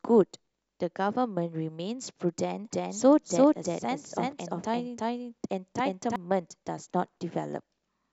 good the Government remains prudent so that a sense of entitlement does not develop